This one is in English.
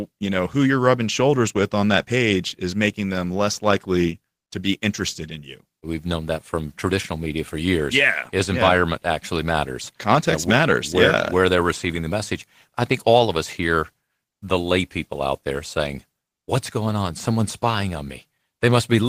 you know who you're rubbing shoulders with on that page is making them less likely to be interested in you. We've known that from traditional media for years. Yeah, is environment yeah. actually matters. Context uh, wh- matters. Where, yeah, where they're receiving the message. I think all of us here the lay people out there saying, What's going on? Someone's spying on me. They must be